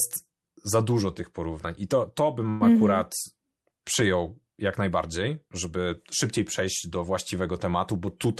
jest za dużo tych porównań. I to, to bym mhm. akurat przyjął jak najbardziej, żeby szybciej przejść do właściwego tematu, bo tutaj